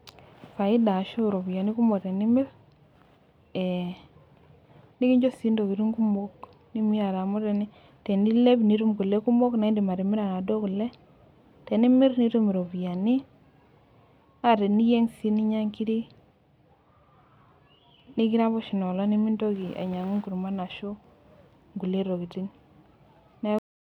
faida ashu iropiyiani kumok tenimir, ee nikincho sii ntokitin kumok nimiata. amu tenilep nitum kule kumok, naa idim atimira Inaduoo kule. tenimir nitum iropiyiani .teniyieng' sii ninyia nkiri. nikiraposh Ina olonng nimintoki ainyiangu nkurman ashu nkulie tokitin. neeku